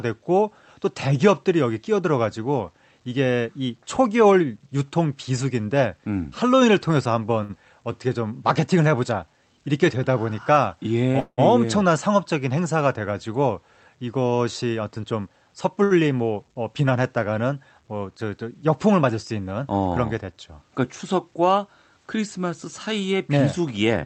활성화됐고 또 대기업들이 여기 끼어들어가지고 이게 이 초기월 유통 비수기인데 음. 할로윈을 통해서 한번 어떻게 좀 마케팅을 해보자 이렇게 되다 보니까 예, 엄청난 상업적인 행사가 돼가지고 이것이 어떤 좀 섣불리 뭐 어, 비난했다가는 뭐 저 저 역풍을 맞을 수 있는 어. 그런 게 됐죠. 그러니까 추석과 크리스마스 사이의 네. 비수기에